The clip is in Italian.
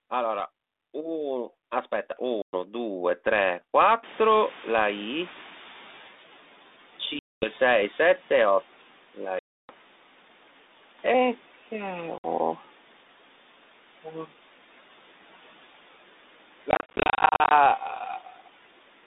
Allora, un- aspetta, 1, 2, 3, 4, la I, 5, 6, 7, 8, la E che ho? ho- La, la